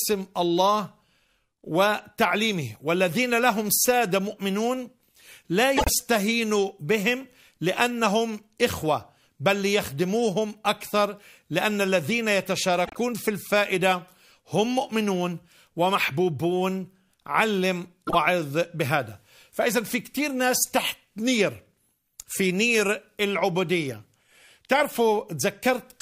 اسم الله وتعليمه والذين لهم سادة مؤمنون لا يستهينوا بهم لأنهم إخوة بل ليخدموهم اكثر لان الذين يتشاركون في الفائده هم مؤمنون ومحبوبون علم وعظ بهذا فاذا في كثير ناس تحت نير في نير العبوديه تعرفوا تذكرت